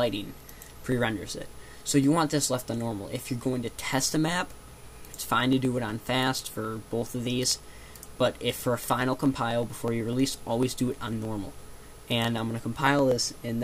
lighting, pre-renders it. So you want this left on normal. If you're going to test a map, it's fine to do it on fast for both of these, but if for a final compile before you release, always do it on normal. And I'm going to compile this, and